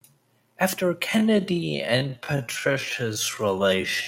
After Kennedy and Patricia's